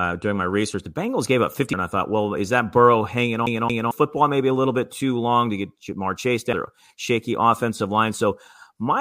uh, during my research, the Bengals gave up 55 And I thought, well, is that Burrow hanging on football maybe a little bit too long to get Ja'Marr Chase down there a shaky offensive line? So my